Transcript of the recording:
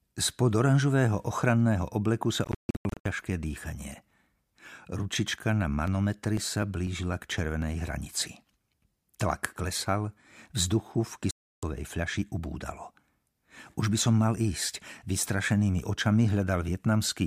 Spod oranžového ochranného obleku sa ozývalo ťažké dýchanie. Ručička na manometri sa blížila k červenej hranici. Tlak klesal, vzduchu v kyslíkovej fľaši ubúdalo. Už by som mal ísť, vystrašenými očami hľadal vietnamský